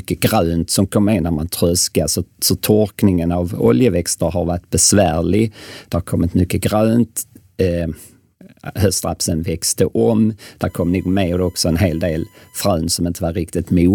mycket grönt som kom med när man tröskade. Så, så torkningen av oljeväxter har varit besvärlig. Det har kommit mycket grönt. Eh, höstrapsen växte om. Där kom nog med också en hel del frön som inte var riktigt